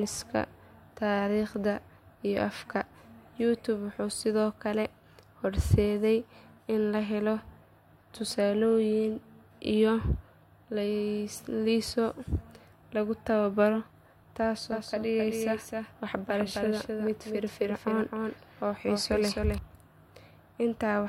taariikhda iyo afka. Youtube wuxuu sidoo kale horseeday in la helo tusaalooyin iyo laylisyo lagu tababaro taasoo ka dhigaysa waxbarashada mid firfircoon oo xiiso leh. Intaa